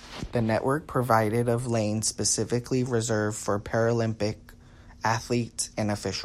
The network provided of lanes specifically reserved for Paralympic athletes and